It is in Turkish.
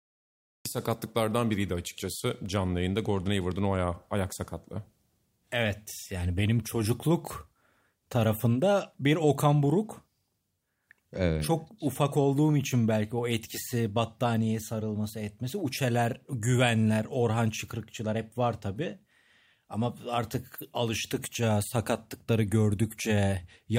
sakatlıklardan biriydi açıkçası canlı yayında Gordon Hayward'ın o ayağı, ayak sakatlığı. Evet yani benim çocukluk tarafında bir Okan Buruk Evet. Çok ufak olduğum için belki o etkisi, battaniye sarılması etmesi, uçeler, güvenler, Orhan Çıkrıkçılar hep var tabi. Ama artık alıştıkça, sakatlıkları gördükçe,